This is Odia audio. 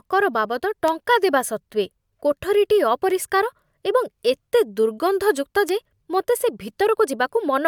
ଲକର ବାବଦ ଟଙ୍କା ଦେବା ସତ୍ତ୍ୱେ, କୋଠରୀଟି ଅପରିଷ୍କାର ଏବଂ ଏତେ ଦୁର୍ଗନ୍ଧଯୁକ୍ତ ଯେ ମୋତେ ସେ ଭିତରକୁ ଯିବାକୁ ମନ